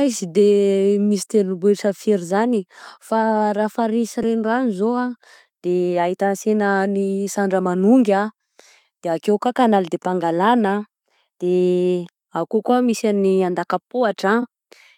lay sy de misy tendrombohitra firy zany fa raha farihy sy renirano zao de ahitanansena ny: Sandramanongy a, de ake koa Canal de Pangalane a, de ake koa misy Andakapohatra